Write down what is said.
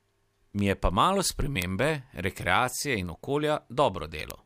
Mi je pa malo spremembe, rekreacije in okolja dobro delo.